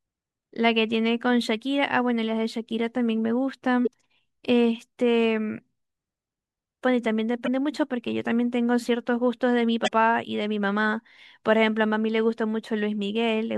la que tiene con Shakira. Ah, bueno, las de Shakira también me gustan. Este, bueno, y también depende mucho porque yo también tengo ciertos gustos de mi papá y de mi mamá. Por ejemplo, a mami le gusta mucho Luis Miguel, le